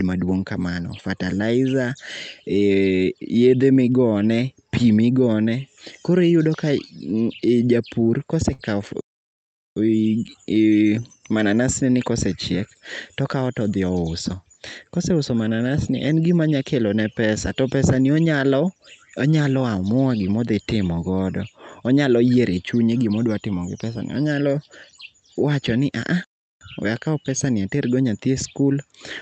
maduong' kamano, fertilizer, eeh yedhe migone, pi migone, koro iyudo ka japur kosekawo mananas negi kosechiek to okawo to odhi ouso. Ka oseuso mananas gi, en gima nyalo kelone pesa to pesani onyalo onyalo amua gima odhi timo godo. Onyalo yiero e chunye gima odwa timo gi pesani. Onyalo wacho ni a a, we akaw pesani ater godo nyathi e sikul,